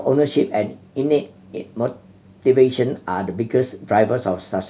ownership and innate it motivation are the biggest drivers of